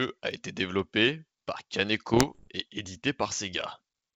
jeu a été développé par Kaneko et édité par Sega.